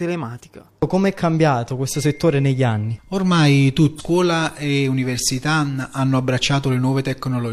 telematica. Come è cambiato questo settore negli anni? Ormai tutti, scuola e università, hanno abbracciato le nuove tecnologie.